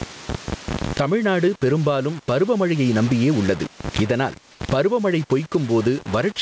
தமிழ்நாடு பெரும்பாலும் பருவ மழையை நம்பியே உள்ளது, இதனால் பருவ மழை பொய்க்கும் போது வறட்சிக்கு